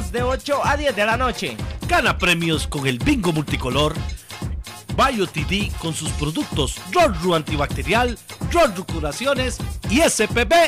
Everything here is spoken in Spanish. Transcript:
de 8 a 10 de la noche. Gana premios con el bingo multicolor. BioTD con sus productos Rorru antibacterial, Rorru curaciones y SPB